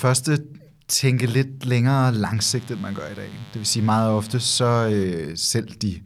første tænke lidt længere langsigtet, end man gør i dag. Det vil sige meget ofte, så øh, selv de